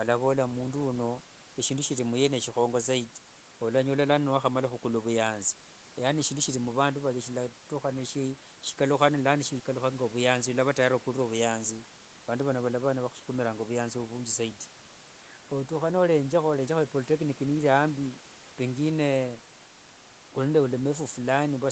valavola eshindu shiri muye neshikhongo zaidi olanyola lano niwakhamala khukula vuyanzi, yaani shindu shiri muvandu vano shilatukha ni shikhakukha vulano nishikalukha ngovuyanzi, vandu vano valava nivakhusukumiranga ovuyanzi vungi zaidi. Otukha norenjakho ipoltecnic niriambi pengine ori nde vulemavu fulani vwa